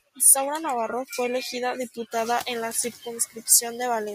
Isaura Navarro fue elegida diputada en la circunscripción de Valencia.